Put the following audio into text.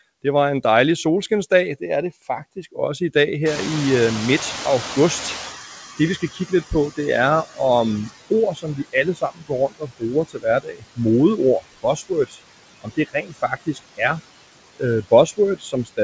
Det var en dejlig solskinsdag. Det er det faktisk også i dag her i øh, midt august. Det vi skal kigge lidt på, det er om ord, som vi alle sammen går rundt og bruger til hverdag, modeord, buzzwords, om det rent faktisk er øh, buzzword, som